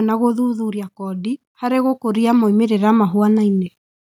na gũthuthuria kondi harĩ gũkũria moimĩrĩra mahuanaine